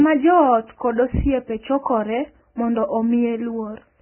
joot kod osiepe chokoree mondo omiye luor,